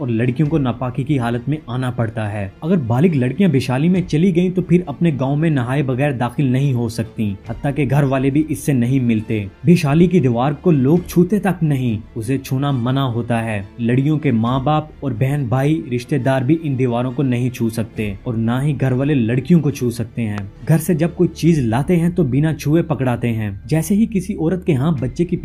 और लड़कियों को नापाकी की हालत में आना पड़ता है अगर बालिक लड़कियां विशाली में चली गई तो फिर अपने गाँव में नहाए बगैर दाखिल नहीं हो सकती हत्या के घर वाले भी इससे नहीं मिलते विशाली की दीवार को लोग छूते तक नहीं उसे छूना मना होता है लड़ियों के माँ बाप और बहन भाई रिश्तेदार भी इन दीवारों को नहीं छू सकते और ना ही घर वाले लड़कियों को छू सकते हैं घर से जब कोई चीज लाते हैं तो बिना छुए पकड़ाते हैं जैसे ही किसी औरत के यहाँ बच्चे की